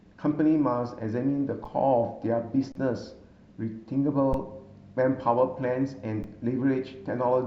company must examine the core of their business rethinkable manpower plans and leverage technology